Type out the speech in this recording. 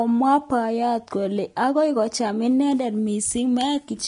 Komwach boyot kole agoi kocham inendet missing meet kityo